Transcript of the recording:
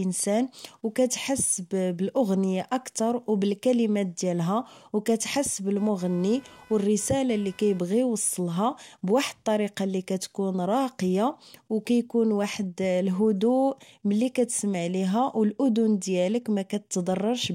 الانسان و كتحس بالاغنية اكثر و بالكلمات ديالها و كتحس بالمغني و الرسالة اللي كيبغي يوصلها بواحد الطريقة لكتكون راقية و كيكون واحد الهدوء ملي كتسمع ليها و الاذن ديالك مكتضررش